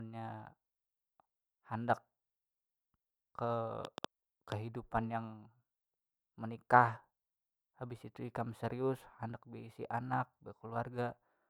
amunnya handak ke- kehidupan yang menikah habis itu ikam serius handak beisi anak tu bekeluarga